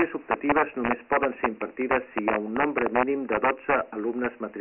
optatives només poden ser impartides si hi ha un nombre mínim de dotze alumnes